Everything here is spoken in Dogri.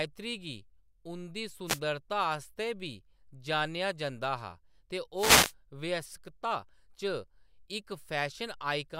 गायत्री गी उंʼदी सुंदरता आस्तै बी जानेआ जंदा हा ते ओह्‌‌ वयस्कता च इक फैशन आइकन